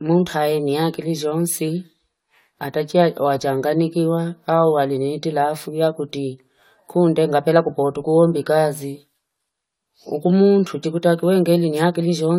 Muntu hae ni akili jonsi. Hatachia wachangani kiwa, au wali ni itilafu ya kuti, kundenga pela kupotu kuhombi kazi. Ukumuntu, chikutakiwe ngeli ni akili